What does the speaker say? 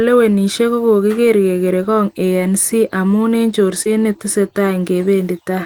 chekolewenishe kokokiger kokere'ngok ANC amun eng chorset netesetai ingebendi tai.